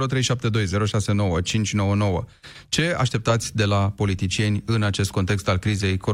Ce așteptați de la politicieni în acest context al crizei